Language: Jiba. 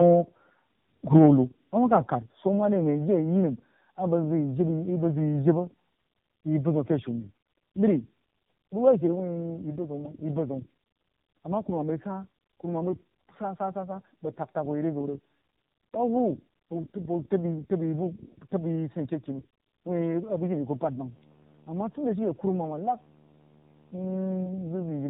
suoh humru hiu a wah a swoh ware ane jiri abəg jibə zəg yi bəzəu akeh shumen lər bəg wei she wuin yí bəzəun mang yi bəəəun amah kurumen bəi sah kuruman bəí sah-sah sah bəg teb hwo yí rig zi rig beh hubba bəg təb yí səin keh kini wuī a jini kab bahd mang anah shieh kuruman a lag nzəg-zəg jini